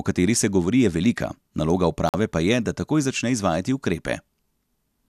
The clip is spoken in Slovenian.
o kateri se govori, je velika, naloga uprave pa je, da takoj začne izvajati ukrepe.